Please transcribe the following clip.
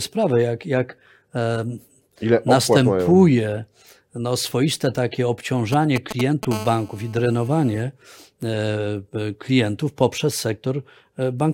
sprawy, jak, jak Ile następuje no, swoiste takie obciążanie klientów banków i drenowanie e, klientów poprzez sektor e,